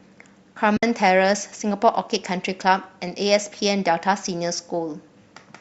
Carmen Terrace Singapore Orchid Country Club and A P S N Delta Senior School